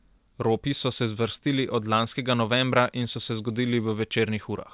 Ropi so se zvrstili od lanskega novembra in so se zgodili v večernih urah.